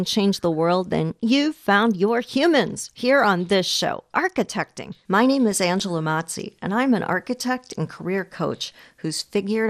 change the world, then you've found your humans here on this show, Architecting. My name is Angela Mazzi, and I'm an architect and career coach who's figured